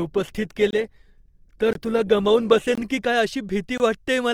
उपस्थित केले तर तुला गमावून बसेन की काय अशी भीती वाटतेय मला.